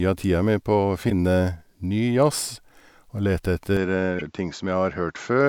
av tida mi på å finne ny jazz og lete etter ting som jeg har hørt før.